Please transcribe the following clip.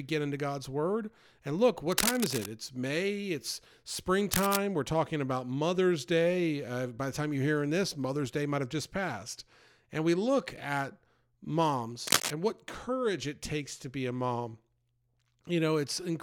get into God's Word. And look, what time is it? It's May, it's springtime. We're talking about Mother's Day. Uh, by the time you're hearing this, Mother's Day might have just passed. And we look at moms and what courage it takes to be a mom. You know, it's